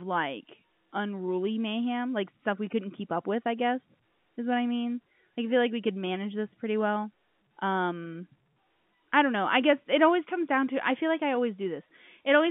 like unruly mayhem, like stuff we couldn't keep up with, I guess, is what I mean. Like I feel like we could manage this pretty well. Um I don't know. I guess it always comes down to I feel like I always do this. It always